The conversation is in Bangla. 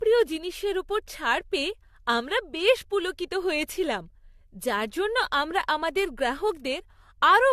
জিনিসের ওপর ছাড় পেয়ে আমরা বেশ পুলকিত হয়েছিলাম, যার জন্য আমরা আমাদের গ্রাহকদের আরও